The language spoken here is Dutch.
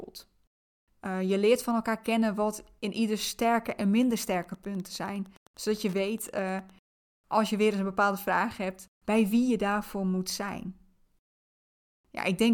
voelt. Eh, je leert van elkaar kennen wat in ieder sterke en minder sterke punten zijn. Zodat je weet, eh, als je weer eens een bepaalde vraag hebt, bij wie je daarvoor moet zijn. Ja, ik denk